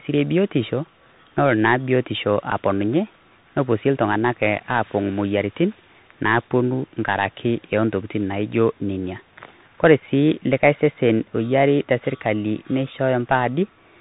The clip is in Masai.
e biotisho nelo naa biotisho aponunye, oshi ltung'anak atum moyiaritin naapuo nkaraki ontokitin naijo nona, koree sii likae sesen oyiari teserkali nishooyo nkardi